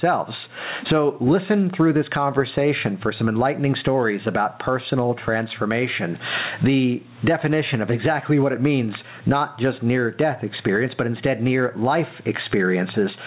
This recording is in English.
themselves. So, listen through this conversation for some enlightening stories about personal transformation, the definition of exactly what it means, not just near death experience, but instead near life experiences